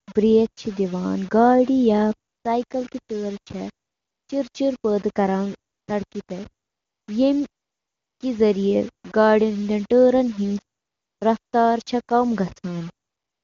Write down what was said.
Washer چھِ اکھ یِژھ مِشیٖن یۄسہٕ ڈِشوار، کُک ویئر تہٕ کٹلری پٲنۍ پانے صاف کرنہٕ خٲطرٕ استعمال چھِ یِوان کرنہٕ۔ ڈش واشرٕچ بنیٲدی کٲم چھِ برتن، برتن، شیشہِ ہٕنٛدۍ سامان